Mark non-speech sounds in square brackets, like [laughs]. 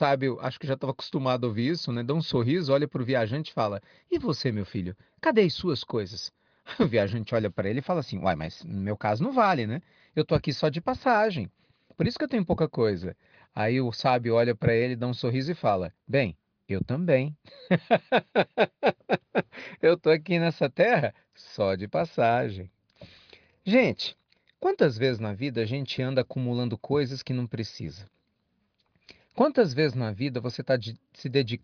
sábio, acho que já estava acostumado a ouvir isso, né? Dá um sorriso, olha para o viajante e fala: E você, meu filho, cadê as suas coisas? Aí [laughs] o viajante olha para ele e fala assim: Uai, mas no meu caso não vale, né? Eu tô aqui só de passagem. Por isso que eu tenho pouca coisa. Aí o sábio olha para ele, dá um sorriso e fala: Bem, eu também. [laughs] eu tô aqui nessa terra só de passagem. Gente, quantas vezes na vida a gente anda acumulando coisas que não precisa? Quantas vezes na vida você está de, se dedicando